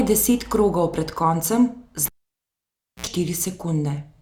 deset krogov pred koncem štiri sekunde.